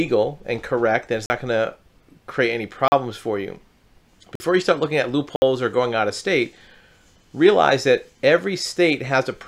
legal and correct, and it's not going to create any problems for you. Before you start looking at loopholes or going out of state, realize that every state has a